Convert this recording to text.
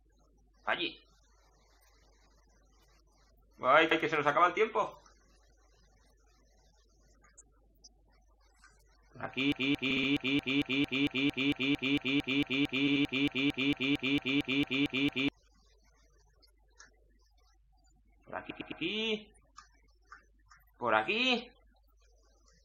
Allí. ¡Ay, que se nos acaba el tiempo! Por aquí. aquí. Por aquí.